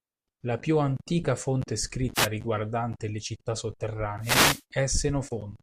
La più antica fonte scritta riguardante le città sotterranee è Senofonte.